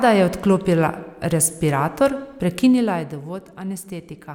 je odklopila respirator, prekinila je dovod anestetika.